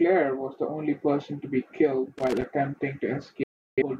was the only person to be killed while attempting to escape